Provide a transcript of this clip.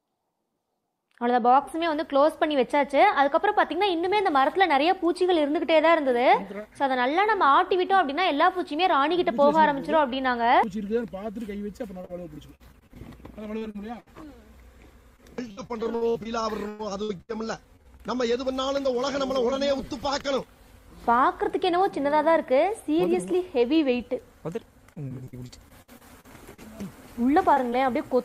அவ்வளோதான் பாக்ஸுமே வந்து க்ளோஸ் பண்ணி வச்சாச்சு அதுக்கப்புறம் பார்த்தீங்கன்னா இன்னுமே இந்த மரத்தில் நிறைய பூச்சிகள் இருந்துகிட்டே தான் இருந்தது ஸோ அதை நல்லா நம்ம ஆட்டி விட்டோம் அப்படின்னா எல்லா பூச்சியுமே ராணி கிட்ட போக ஆரம்பிச்சிடும் அப்படின்னாங்க பார்த்துட்டு கை வச்சு அப்போ நல்லா பிடிச்சிடும் நல்லா இல்லையா பீலா விடணும் அது முக்கியம் இல்லை நம்ம எது பண்ணாலும் இந்த உலகம் நம்மளை உடனே உத்து பார்க்கணும் பார்க்கறதுக்கு என்னவோ சின்னதாக தான் இருக்கு சீரியஸ்லி ஹெவி வெயிட் உங்களுக்கு உள்ள பாருங்களேன் அப்படியே